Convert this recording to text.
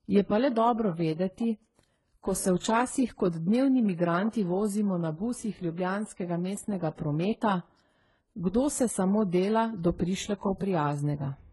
Je pa le dobro vedeti, ko se včasih kot dnevni migranti vozimo na busih ljubljanskega mestnega prometa, kdo se samo dela do prišlekov prijaznega.